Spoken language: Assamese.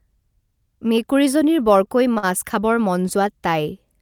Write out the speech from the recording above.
মেকুৰীজনীৰ বৰকৈ মাছ খাবৰ মন যোৱাত তাই